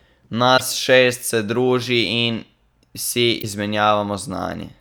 Nas šest se druži in si izmenjavamo znanje.